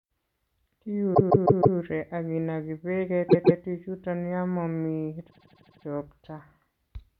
Kiure ak kinoki beek ketichuton yon momi ropta